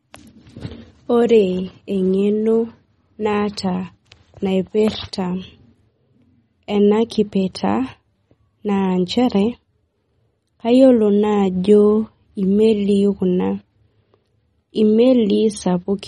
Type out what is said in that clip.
Ore engeno naata naipirta enakipirta na nchere kayiolo naa ajo imelii sapukin